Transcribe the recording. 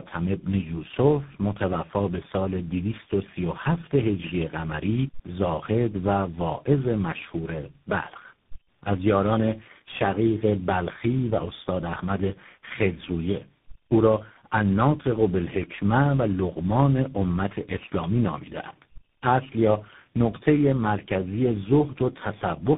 حاتم ابن یوسف متوفا به سال 237 هجری قمری زاهد و واعظ مشهور بلخ از یاران شقیق بلخی و استاد احمد خزرویه او را الناطق بالحکمه و لغمان امت اسلامی نامیدند اصل یا نقطه مرکزی زهد و تصوف